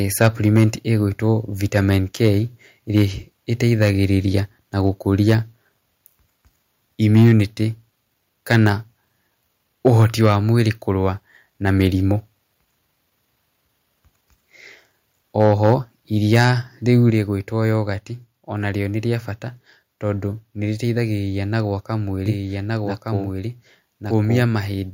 supplement ĩgĩtwo vitamin K ĩrĩa ĩteithagĩrĩria na gũkũria immunity , kana ũhoti wa mũndũ kũrũa na mĩrimũ, oho iria rĩu rĩgũĩtwo yoghurt, ona rĩo nĩrĩa bata, tondũ nĩrĩteithagĩrĩria na gwaka mwĩrĩ , nakũ kũmia mahĩndĩ,